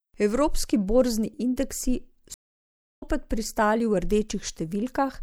Evropski borzni indeksi zopet pristali v rdečih številkah,